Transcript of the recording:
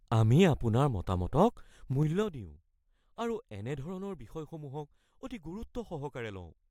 আমি আপোনাৰ মতামতক মূল্য দিওঁ আৰু এনেধৰণৰ বিষয়সমূহক অতি গুৰুত্বসহকাৰে লওঁ।